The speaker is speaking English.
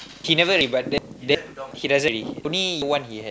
he never really but that that he doesn't already only one he had